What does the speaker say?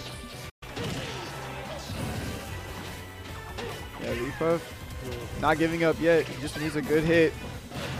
Puff not giving up yet. He just needs a good hit.